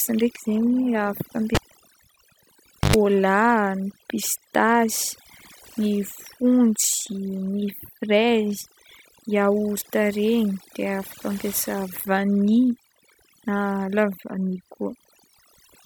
ndraiky zegny afaka ampiaisigna sokola, ny pistasy, ny fontsy, ny frezy, yaourt, regny de afaka mampiasa vany, la vanille koa.